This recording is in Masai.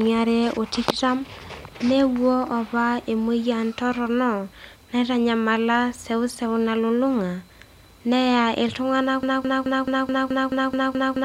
are o tikitam, neewuo opa emoyian torino naitanyamala seuseu nalulung'a, neya iltung'ana imbaa